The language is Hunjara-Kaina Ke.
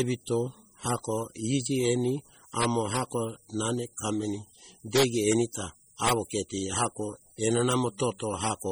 evito hiako iji eni amo hako nameni kameni deki enita awo keti enenana mo toto hiako